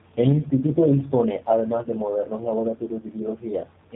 El instituto dispone además de modernos laboratorios de biología,